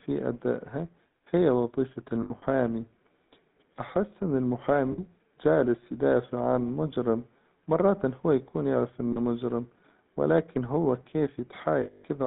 في أداءها هي وظيفة المحامي، أحس إن المحامي جالس يدافع عن مجرم مرات إن هو يكون يعرف إنه مجرم ولكن هو كيف يتحايل كذا